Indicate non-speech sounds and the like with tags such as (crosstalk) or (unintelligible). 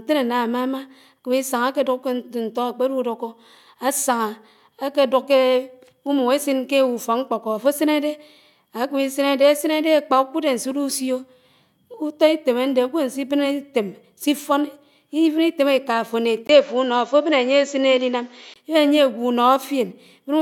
ñtéré nà àmámá kimi sáñá ákédúk ké ñtó ákpérúdúkó, ásáná ákédúk kééé úmúm ésin ké úfók mkpókób áfó àsiné dé, ákimi sinédé àsinédé ákpà úkúdó ánsúrúsió, útó ítém àndé àgwó ánsi bén ítém sifón even ìtém ékáfó né éttéfó únó àfóbén ányè ásin élinám, (unintelligible) ányé àgwó únóhó fién bén